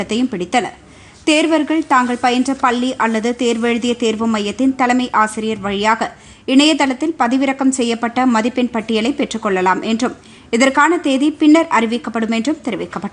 இடத்தையும் பிடித்தனா் தேர்வர்கள் தாங்கள் பயின்ற பள்ளி அல்லது தேர்வெழுதிய தேர்வு மையத்தின் தலைமை ஆசிரியர் வழியாக இணையதளத்தில் பதிவிறக்கம் செய்யப்பட்ட மதிப்பெண் பட்டியலை பெற்றுக்கொள்ளலாம் என்றும் இதற்கான தேதி பின்னர் அறிவிக்கப்படும் என்றும் தெரிவிக்கப்பட்டுள்ளது